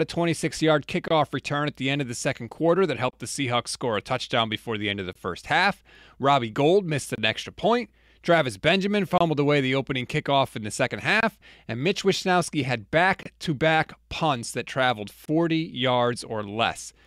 a 26 yard kickoff return at the end of the second quarter that helped the Seahawks score a touchdown before the end of the first half. Robbie Gould missed an extra point. Travis Benjamin fumbled away the opening kickoff in the second half, and Mitch Wishnowsky had back to back punts that traveled 40 yards or less.